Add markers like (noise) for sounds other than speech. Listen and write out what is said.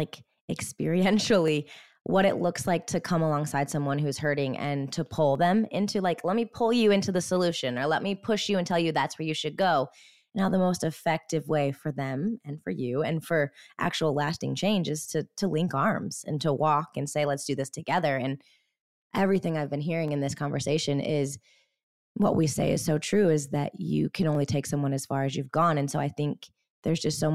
like (laughs) experientially what it looks like to come alongside someone who's hurting and to pull them into like let me pull you into the solution or let me push you and tell you that's where you should go Now, the most effective way for them and for you and for actual lasting change is to to link arms and to walk and say let's do this together and everything i've been hearing in this conversation is what we say is so true is that you can only take someone as far as you've gone and so i think there's just so